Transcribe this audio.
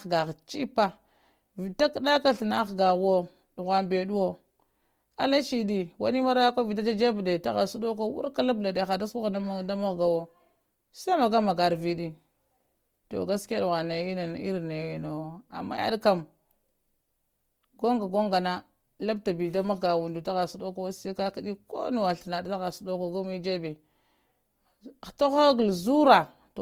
ghagaha chippa vita kadaka thana ghaghahawo duhum beɗɗuwo alla shiddi wani marakuva vita da jebb de tahasudoko warkka lablade ha suku waha da mahgawo sai magamga arvidi toh gaskiya duhun maya irin nayawo ama yadd kam an gingana labbtabi da mahga unddu tahasudoko sai kakadi koh nuwa thana taha suddokowo gumi da jeɓɓe tahogal zura toh